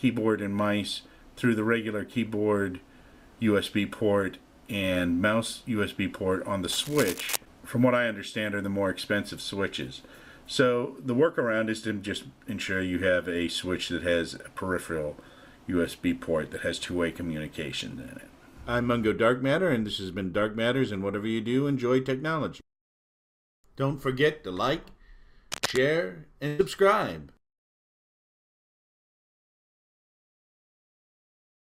keyboard and mice through the regular keyboard USB port and mouse USB port on the switch, from what I understand, are the more expensive switches. So the workaround is to just ensure you have a switch that has a peripheral USB port that has two-way communication in it. I'm Mungo Darkmatter, and this has been Dark Matters, and whatever you do, enjoy technology. Don't forget to like, share, and subscribe.